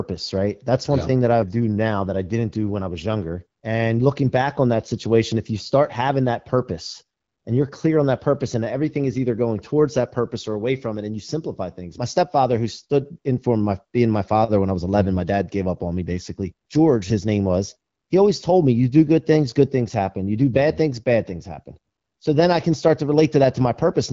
purpose, right? That's one yeah. thing that I do now that I didn't do when I was younger. And looking back on that situation, if you start having that purpose and you're clear on that purpose and everything is either going towards that purpose or away from it and you simplify things. My stepfather who stood in for my being my father when I was 11, mm-hmm. my dad gave up on me basically. George his name was. He always told me, "You do good things, good things happen. You do bad mm-hmm. things, bad things happen." So then I can start to relate to that to my purpose